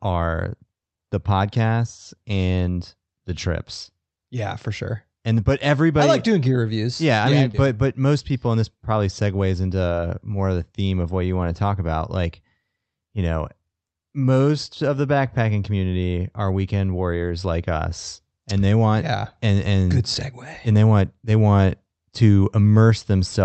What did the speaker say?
are the podcasts and the trips. Yeah, for sure. And but everybody, I like doing gear reviews. Yeah, I yeah, mean, I but but most people, and this probably segues into more of the theme of what you want to talk about. Like, you know, most of the backpacking community are weekend warriors like us, and they want yeah, and and good segue, and they want they want to immerse themselves